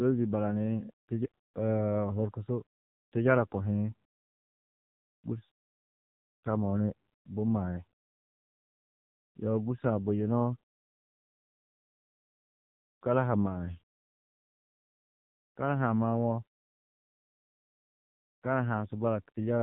ôrozi baraniĩ, tîje horkusu tîjara kohiĩ, gûrs čamuũ ni bui maĩ, yoo gûrso-ã buyunoo, karaha mai, karaha-ã mawo, karaha-ã su balak tîyara